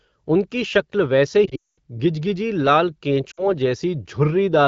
उनकी शक्ल वैसे ही, गिजगिजी लाल केंचुओं जैसी, झुर्रीदार